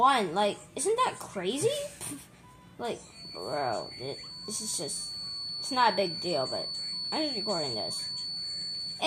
one. Like, isn't that crazy? like, bro, this is just. It's not a big deal, but I'm just recording this.